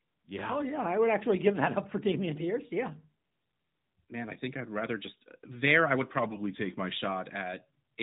yeah oh yeah i would actually give that up for dameon pierce yeah man i think i'd rather just there i would probably take my shot at